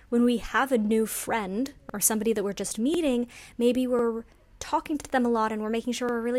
When we have a new friend or somebody that we're just meeting, maybe we're talking to them a lot and we're making sure we're really